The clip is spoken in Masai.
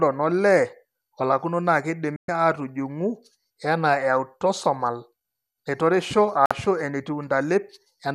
olee olakuno keidimi aatujung'u anaa eautosomal naitoreisho ashu enetiu intalip